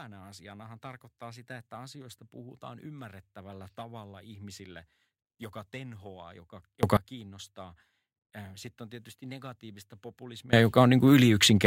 asianahan tarkoittaa sitä, että asioista puhutaan ymmärrettävällä tavalla ihmisille, joka tenhoaa, joka, joka kiinnostaa – Äh, sitten on tietysti negatiivista populismia, joka on niin kuin